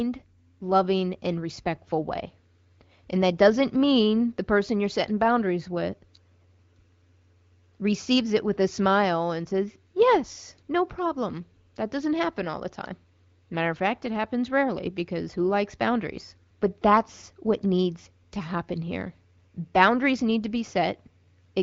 loving, and respectful way. And that doesn't mean the person you're setting boundaries with receives it with a smile and says, Yes, no problem. That doesn't happen all the time. Matter of fact, it happens rarely because who likes boundaries? But that's what needs to happen here. Boundaries need to be set,